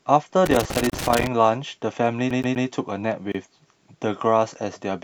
after their satisfying lunch the family took a nap with the grass as their